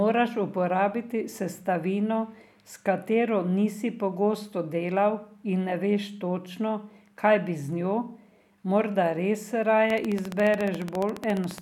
moraš uporabiti sestavino, s katero nisi pogosto delal in ne veš točno, kaj bi z njo, morda res raje izbereš bolj